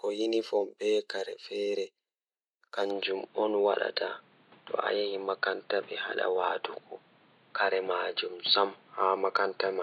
ko fiyaangu ngal, sabu fur waawi hokkude teddungal e nguurndam, ko teddungal e rewɓe kadi. Kadi, fur ngoodi njifti ɓe waɗi e hoore kadi sabu ɓe waawi jaɓɓude sabu heɓɓude teddungal